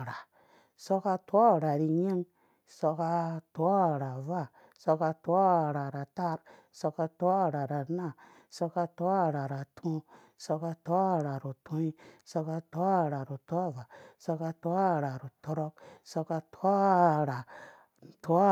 soka tɔrha nu ungin soka tɔrha nu unvaa soka tɔrha nu untaar soka tɔrha nu unaa soka tɔrha nu utɔɔ soka tɔrha nu tɔnyin soka tɔrha nu tɔvaa soka tɔrha nu tɔrok soka tɔrha nu tɔrha